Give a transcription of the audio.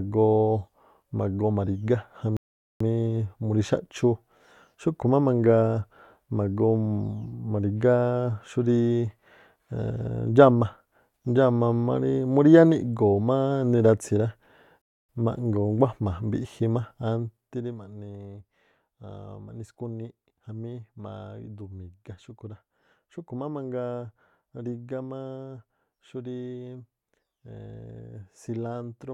magoo ma̱ri̱gá jamí murí xáꞌchúú. Xúꞌkhu̱ má mangaa ma̱go̱o̱ ma̱ri̱gá xúríí ndxámá, ndxámá má rí, múrí yáá niꞌgo̱o̱ múrí yáá niꞌgo̱o̱ má niratsi̱ rá, ma̱ꞌngo̱o̱ nguájma mbiꞌji má ántí rí ma̱ꞌni skuniꞌ jamí ma̱gi̱ꞌdu̱u̱ mi̱ga xúꞌkhu̱ rá. Xúꞌkhu̱ má mangaa rígá xúríí silántrú